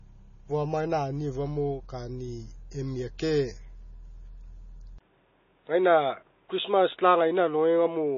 foama gaina animo kani emia. Ke gaina christmas lagaina alogai agamo